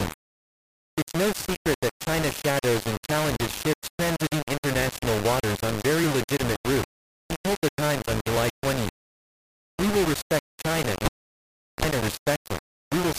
zone. It's no secret that China shadows and challenges ships transiting international waters on very legitimate routes, he told The Times on July 20. We will respect China and China respects us, we will